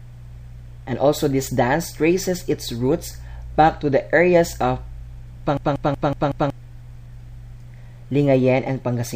And also this dance traces its roots back to the areas of Lingayen, and